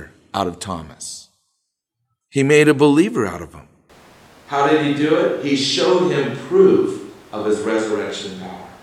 out of Thomas. He made a believer out of him. How did he do it? He showed him proof of his resurrection power.